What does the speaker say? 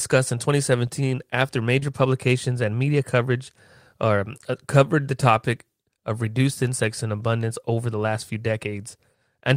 discussed in 2017 after major publications and media coverage or, um, uh, covered the topic of reduced insects in abundance over the last few decades.